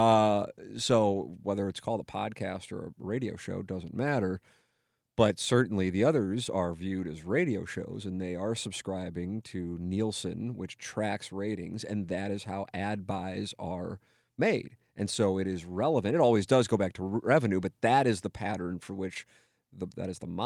Uh, so whether it's called a podcast or a radio show doesn't matter. But certainly the others are viewed as radio shows and they are subscribing to Nielsen, which tracks ratings, and that is how ad buys are made. And so it is relevant. It always does go back to re- revenue, but that is the pattern for which the, that is the